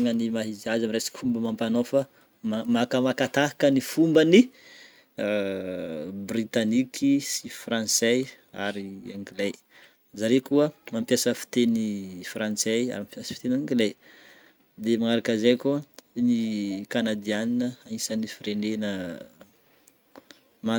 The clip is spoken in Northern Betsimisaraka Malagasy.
ny maha izy azy amin'ny resaka fomba amampanao fa ma- makamaka tahaka ny fomban'ny Britaniky sy Frantsay ary Anglais. Zare koa mampiasa fiteny frantsay ary mampiasa fiteny anglais. De magnaraka zay koa ny Kanadianina agnisan'ny firenena